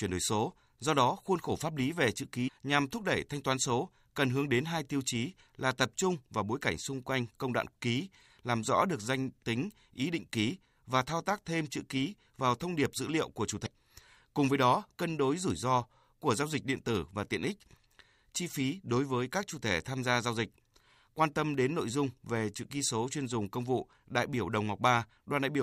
chuyển đổi số, do đó khuôn khổ pháp lý về chữ ký nhằm thúc đẩy thanh toán số cần hướng đến hai tiêu chí là tập trung vào bối cảnh xung quanh công đoạn ký, làm rõ được danh tính, ý định ký và thao tác thêm chữ ký vào thông điệp dữ liệu của chủ Cùng với đó, cân đối rủi ro của giao dịch điện tử và tiện ích, chi phí đối với các chủ thể tham gia giao dịch. Quan tâm đến nội dung về chữ ký số chuyên dùng công vụ, đại biểu Đồng Ngọc Ba, đoàn đại biểu